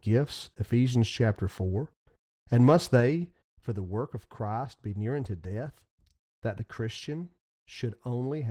gifts, Ephesians chapter 4? And must they, for the work of Christ, be near unto death, that the Christian should only